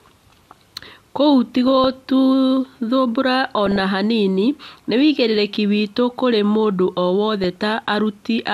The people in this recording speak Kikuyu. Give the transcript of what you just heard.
kũu ti gũtũthũmbũra ona hanini, nĩ wĩigĩrĩrĩki witu kũrĩ mũndũ o wothe ta aruti